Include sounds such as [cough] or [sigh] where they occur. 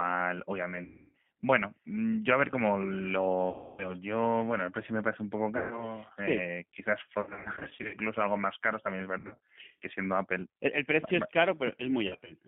cual, obviamente. Bueno, mm, yo a ver cómo lo Yo, bueno, el precio me parece un poco caro. Eh, quizás podrían [laughs] haber sido incluso algo más caros, también es verdad, que siendo Apple. El, precio es caro, pero es muy Apple.